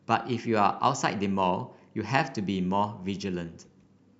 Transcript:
but if you are outside the mall you have to be more vigilant